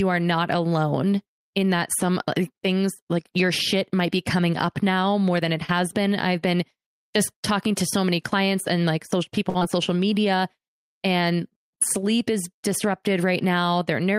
you are not alone in that some like, things like your shit might be coming up now more than it has been. I've been just talking to so many clients and like social people on social media and sleep is disrupted right now. Their nervous